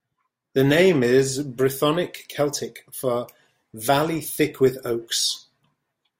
The name is Brythonic Celtic for "valley thick with oaks".